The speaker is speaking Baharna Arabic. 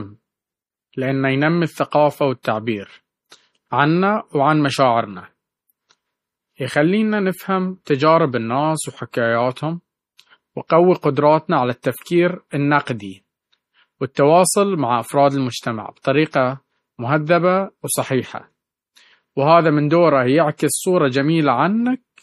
لأنه ينمي الثقافة والتعبير عنا وعن مشاعرنا. يخلينا نفهم تجارب الناس وحكاياتهم، ويقوي قدرتنا على التفكير النقدي والتواصل معى أفراد المجتمع بطريقة مهذبة وصحيحة وهذا من دوره يعكس صورة جميلة عنك